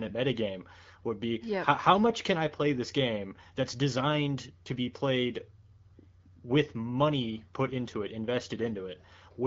metagame would be yep. how, how much can I play this game that's designed to be played with money put into it, invested into it,